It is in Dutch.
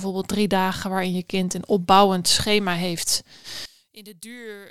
bijvoorbeeld drie dagen waarin je kind een opbouwend schema heeft in de duur